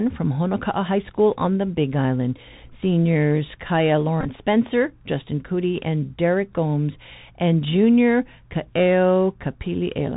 from Honoka'a High School on the Big Island seniors Kaya Lawrence Spencer, Justin Cootie, and Derek Gomes, and junior Kaeo Kapili'ela.